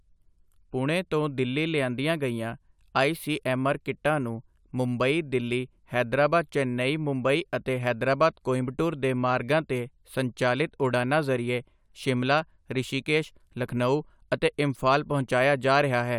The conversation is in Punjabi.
ਪੁਣੇ ਤੋਂ ਦਿੱਲੀ ਲਿਆਂਦੀਆਂ ਗਈਆਂ ਆਈਸੀਐੱਮਆਰ ਕਿੱਟਾਂ ਨੂੰ ਮੁੰਬਈ ਦਿੱਲੀ ਹੈਦਰਾਬਾਦ ਚੇਨਈ ਮੁੰਬਈ ਅਤੇ ਹੈਦਰਾਬਾਦ ਕੋਇੰਬਟੂਰ ਦੇ ਮਾਰਗਾਂ ਤੇ ਸੰਚਾਲਿਤ ਉਡਾਨਾਂ ਜ਼ਰੀਏ ਸ਼ਿਮਲਾ, ਰਿਸ਼ੀਕੇਸ਼, ਲਖਨਊ ਅਤੇ ਇੰਫਾਲ ਪਹੁੰਚਾਇਆ ਜਾ ਰਿਹਾ ਹੈ।